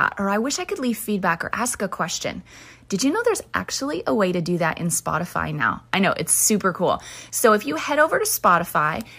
that, or I wish I could leave feedback or ask a question? Did you know there's actually a way to do that in Spotify now? I know it's super cool. So if you head over to Spotify